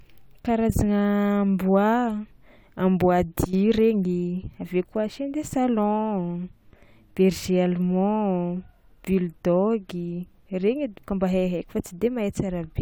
Karazagna amboà: amboàdia regny, avy eo koa chien de salon, berger allemand, bulldog, regny edy boka mba haihaiko fa tsy de mahay tsara